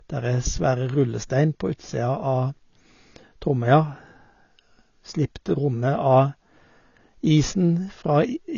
Der er svære rullestein på utsia av Tromøya, slipt runde av isen fra i